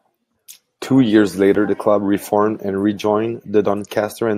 Two years later the club reformed and rejoined the Doncaster and